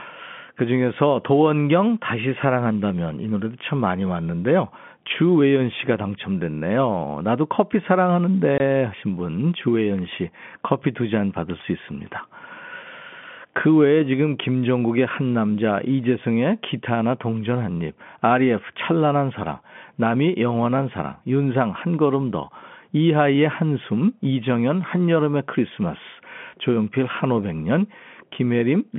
그중에서 도원경 다시 사랑한다면 이 노래도 참 많이 왔는데요. 주웨연 씨가 당첨됐네요. 나도 커피 사랑하는데 하신 분 주웨연 씨 커피 두 잔 받을 수 있습니다. 그 외에 지금 김종국의 한 남자, 이재승의 기타 하나 동전 한 입, RF e 찬란한 사랑, 남이 영원한 사랑, 윤상 한 걸음 더, 이하이의 한숨, 이정현 한여름의 크리스마스, 조용필 한오백년, 김혜림